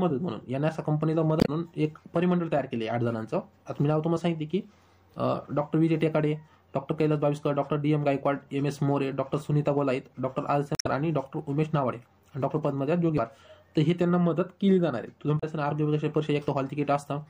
मदत म्हणून या न्यासा कंपनीला मदत म्हणून एक परिमंडळ तयार केले आठ जणांचं आता मी नाव तुम्हाला सांगितले की doctor Vijay Tekade doctor Kailas Baviskar doctor D M Gaikwad M S More doctor Sunita Golait doctor R आणि डॉक्टर उमेश नावाडे आणि डॉक्टर पद्मजा जोगेवार तर हे त्यांना मदत केली जाणार आहे तुम्ही पाहिलं असताना आरोग्य परीक्षा एक हॉल तिकीट असतं